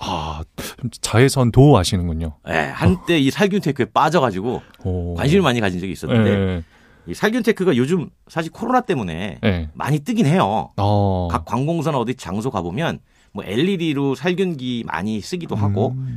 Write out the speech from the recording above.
아, 자외선 도우 아시는군요. 예, 네, 한때 이 살균테크에 빠져가지고 오. 관심을 많이 가진 적이 있었는데 네. 이 살균테크가 요즘 사실 코로나 때문에 네. 많이 뜨긴 해요. 어. 각 관공서나 어디 장소 가보면 뭐 LED로 살균기 많이 쓰기도 하고 음.